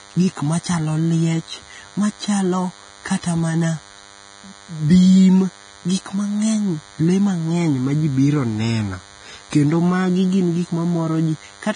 gik machalo liech machalo kata mana bim, gik mang'eny lee mang'eny ma ji biro neno kendo magi gin gik mamoro ji jkata